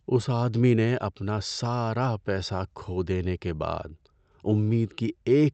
اس آدمی نے اپنا سارا پیسہ کھو دینے کے بعد امید کی ایک